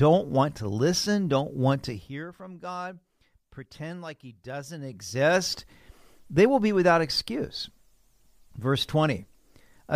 don't want to listen, don't want to hear from God, pretend like he doesn't exist, they will be without excuse. Verse 20